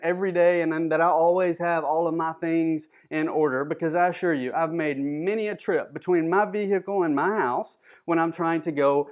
every day and, and that I always have all of my things in order because I assure you, I've made many a trip between my vehicle and my house when I'm trying to go